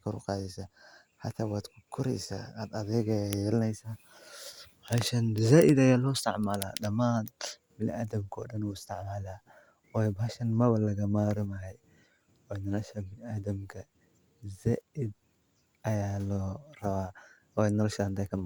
kuluqaadeyso hata waad ku koraysa adagayga yeelaneysa. Bahashan za ida loo isticmaalaa dammaanada bilaa aadamku oo dhulani uu isticmaalaa, way bahashan ma balaga maal u mahay. Way noloshaad ay ka